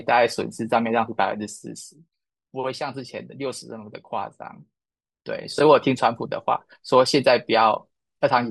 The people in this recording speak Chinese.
大概损失账面上是百分之四十，不会像之前的六十那么的夸张。对，所以我听川普的话，说现在不要要长期